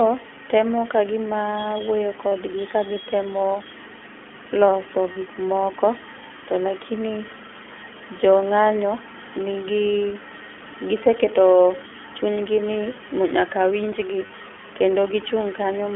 go temo kagima wuoyo kodgi kagitemo loso gik moko to lakini jong'anyo nigi giseketo chunygi ni nyaka winj gi kendo gichung' kanyo